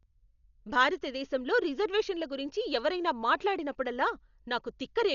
భారతదేశంలో రిజర్వేషన్ల గురించి ఎవరైనా మాట్లాడినప్పుడల్లా నాకు తిక్క